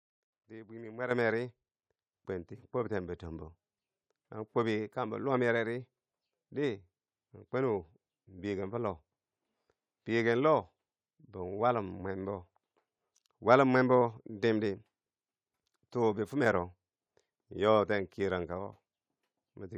dii bwimi mwerumeri kwentii koob ten bidom bo, la kwobi kambo luwam yereri dii ma kwenu beken fo loh, biyeken loh bou walum mwem bo, walum mwembo dimdi tuu bi fumero yooten kiyerankako miti